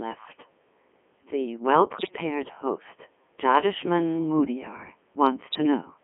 Left. The well prepared host, Jadishman Mudiar, wants to know